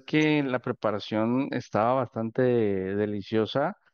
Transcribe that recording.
que la preparación estaba bastante deliciosa.